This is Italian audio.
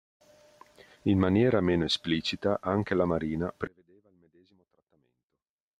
In maniera meno esplicita anche la marina prevedeva il medesimo trattamento.